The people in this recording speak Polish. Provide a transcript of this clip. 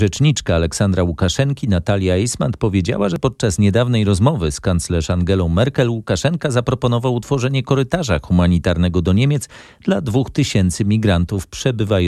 rzeczniczka Aleksandra Łukaszenki Natalia Ismand powiedziała, że podczas niedawnej rozmowy z kanclerz Angelą Merkel Łukaszenka zaproponował utworzenie korytarza humanitarnego do Niemiec dla dwóch tysięcy migrantów przebywających